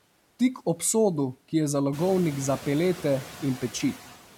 Tik ob sodu, ki je zalogovnik za pelete, in peči.